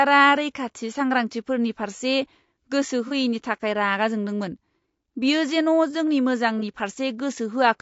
रैखाथि सांग्रांथिफोरनि फारसे गोसो होयिनि थाखाय रागा जोंदोंमोन। बियो जेन' जोंनि मोजांनि फारसे गोसो